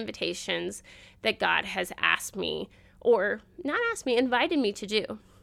invitations that God has asked me or not asked me, invited me to do.